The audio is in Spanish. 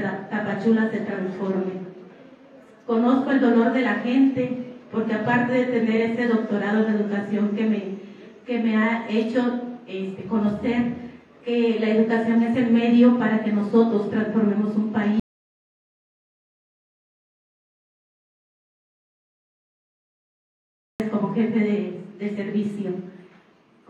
Tapachula se transforme. Conozco el dolor de la gente, porque aparte de tener ese doctorado en educación que me, que me ha hecho este, conocer que la educación es el medio para que nosotros transformemos un país, como jefe de, de servicio.